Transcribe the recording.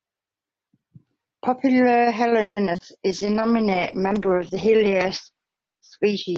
"Papilio helenus" is the nominate member of the "helenus" species